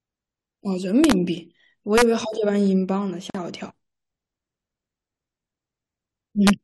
哦，人民币，我以为好几万英镑呢，吓我一跳。